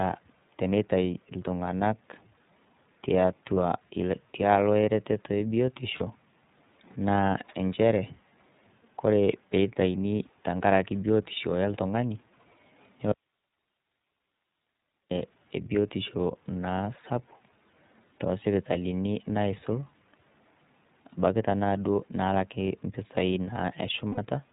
teneitai iltung'ana tiatua tialo eretoto e biotisho naa enchere Kore teneitaini tenkaraki e biotisho oltung'ani, nelo ebiotisho naa sapuk, too isipitalini naisul ebaiki tanaa duo nalakitai impisai naa eshumata